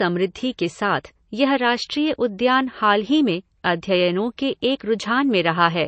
समृद्धि के साथ यह राष्ट्रीय उद्यान हाल ही में अध्ययनों के एक रूझान में रहा है।